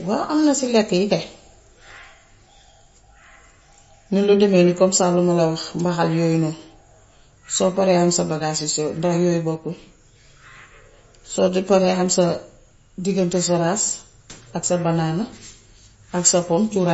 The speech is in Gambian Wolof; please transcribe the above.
Waaw am na si lekk yi kay. Muy yu deme ni comme ça yi ma la wax mbaxal yooyu noonu. Soo paree am sa bagaas yu sew ndax yooyu bokkul. Soo ci paree am sa diggante soraas ak sa banaana ak sa pom, cuuraay